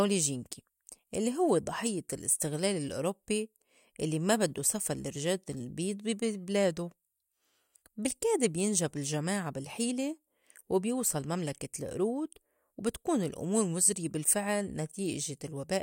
جولي جينكي الّي هوّ ضحيّة الاستغلال الأوروبي الليّ ما بدّو سفر الرجال البيض بي- بي- بِلاده. بالكاد بينجى بالجماعة بالحيلة وبيوصَل مملكة القرود وبتكون الأمور مُزرية بالفعل نتيجة الوباء